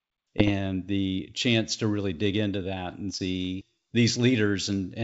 and the chance to really dig into that and see these leaders and, and